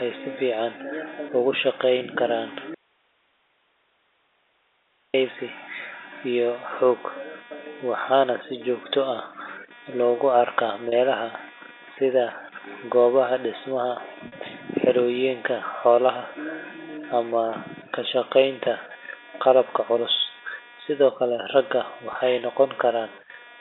waxay si fiican ugu shaqeyn karaan adkeysi iyo xoog, waxaana si joogto ah loogu arkaa meelaha sida goobaha dhismaha, xerooyinka xoolaha, ama ka shaqeynta qalabka culus. Sidoo kale, ragga waxay noqon karaan